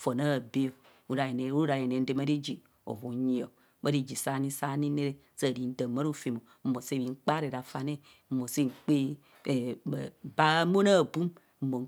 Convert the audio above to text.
unyi bha reje saani saani ne re saa redaam bha rofem o humo saa bhi kpaaree rafane, nhumo saa nkpạạ bahumono akum nhumo